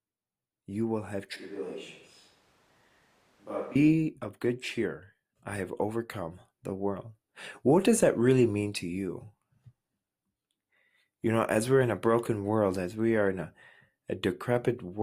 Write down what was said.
you will have tribulations. But be of good cheer, I have overcome the world. What does that really mean to you? You know, as we're in a broken world, as we are in a, a decrepit